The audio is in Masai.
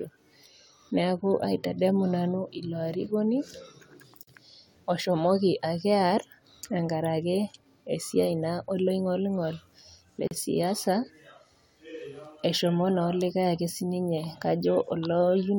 neaku aitadamu nanu ilo arikoni oshomoki ake arr enkarake esiai naa oloing'olingol le siasa[c eshomo naa olikae ake sininye kajo olooyu